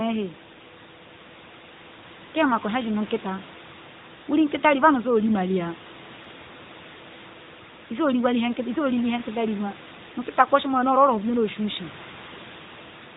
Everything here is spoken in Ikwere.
ehin kim masi onu nu kital wiri nkintal rilzo rimalia nkintal pushimo yon nuero oro bido nashin shin